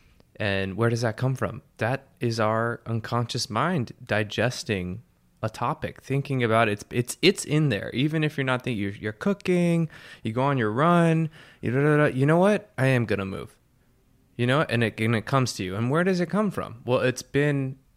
And where does that come from? That is our unconscious mind digesting a topic, thinking about it, it's it's it's in there. Even if you're not thinking, you're, you're cooking, you go on your run, you, da, da, da, you know what? I am gonna move. You know, and it and it comes to you. And where does it come from? Well, it's been